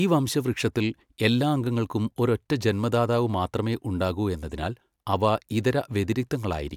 വംശവൃക്ഷത്തിൽ, എല്ലാ അംഗങ്ങൾക്കും ഒരൊറ്റ ജന്മദാതാവ് മാത്രമേ ഉണ്ടാകൂ എന്നതിനാൽ അവ ഇതര വ്യതിരിക്തങ്ങളായിരിക്കണം.